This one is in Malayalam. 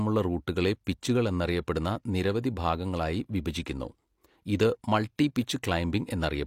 റൂട്ടുകളെ പിച്ചുകൾ എന്നറിയപ്പെടുന്ന നിരവധി ഭാഗങ്ങളായി വിഭജിക്കുന്നു, ഇത് മൾട്ടി പിച്ച് ക്ലൈംബിംഗ് എന്നറിയപ്പെടുന്നു.